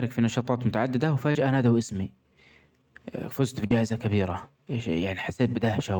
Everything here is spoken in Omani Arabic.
في نشاطات متعددة وفجأة نادوا إسمي. فزر بجائزة كبيرة يعني حسيت بدهشة